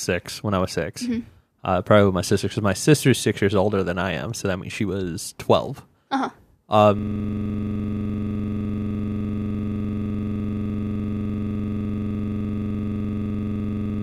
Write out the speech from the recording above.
six when I was 6 mm-hmm. uh, probably with my sister because my sister's six years older than I am, so that means she was 12 uh-huh. Um,